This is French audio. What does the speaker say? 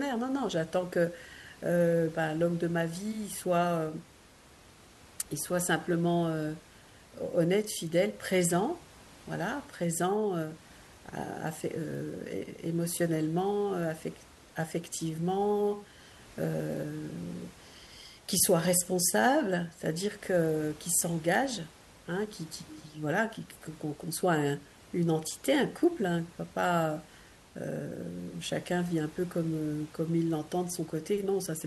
Non, non, j'attends que euh, ben, l'homme de ma vie il soit, euh, il soit simplement euh, honnête, fidèle, présent. Voilà, présent euh, à- affe- euh, é- émotionnellement, euh, affec- affectivement euh, qui soient responsables, c'est-à-dire que qui s'engagent, hein, qui, qui voilà, qui, qu'on qu'on soit un- une entité, un couple, hein, pas pas, euh, chacun vit un peu comme euh, comme il l'entend de son côté. Non, ça c'est